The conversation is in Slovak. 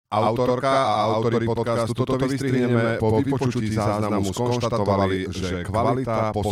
Autorka a autory podcastu toto vystrihneme po vypočutí záznamu skonštatovali, že kvalita